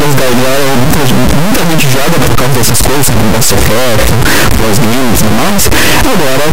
das galera, muita, muita gente joga por causa dessas coisas, sabe? Boss secreto, pós-game e tudo mais. Agora,